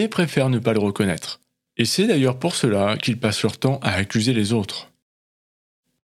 préfèrent ne pas le reconnaître. Et c'est d'ailleurs pour cela qu'ils passent leur temps à accuser les autres.